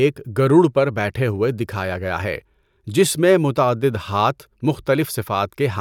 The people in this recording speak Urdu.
ایک گروڈ پر بیٹھے ہوئے دکھایا گیا ہے، جس میں متعدد ہاتھ مختلف صفات کے